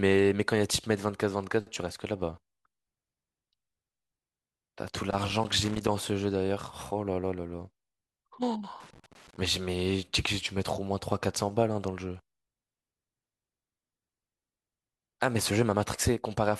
mais, mais quand il y a type mètre 24-24, tu restes que là-bas. T'as tout l'argent que j'ai mis dans ce jeu d'ailleurs. Oh là là là là. Oh. Mais j'ai, mais, tu sais que j'ai dû mettre au moins trois quatre cents balles, hein, dans le jeu. Ah, mais ce jeu m'a matrixé comparé à